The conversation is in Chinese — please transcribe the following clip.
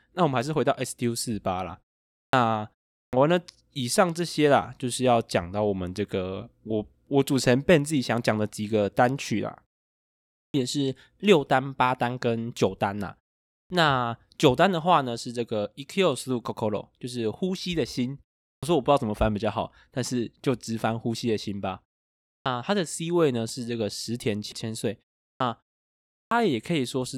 那我们还是回到 S T U 四八啦。那完了以上这些啦，就是要讲到我们这个我我组成 b e n 自己想讲的几个单曲啦，分别是六单、八单跟九单呐。那九单的话呢，是这个 E Q S U C O C O L O，就是呼吸的心。然说我不知道怎么翻比较好，但是就直翻呼吸的心吧。那它的 C 位呢是这个石田千岁。那他也可以说是